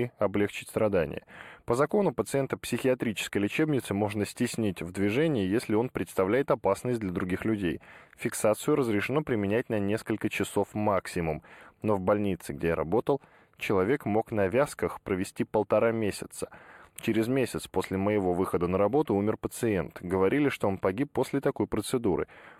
облегчить страдания. По закону пациента психиатрической лечебницы можно стеснить в движении, если он представляет опасность для других людей. Фиксацию разрешено применять на несколько часов максимум. Но в больнице, где я работал, человек мог на вязках провести полтора месяца. Через месяц после моего выхода на работу умер пациент. Говорили, что он погиб после такой процедуры.